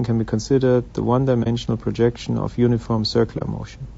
can be considered the one-dimensional projection of uniform circular motion.